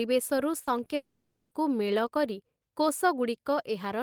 ପରିବେଶରୁ ସଙ୍କେତଗୁଡ଼ିକୁ ମେଳକରି କୋଷଗୁଡ଼ିକ ଏହାର